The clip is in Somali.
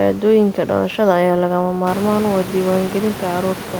Shahaadooyinka dhalashada ayaa lagama maarmaan u ah diiwaangelinta carruurta.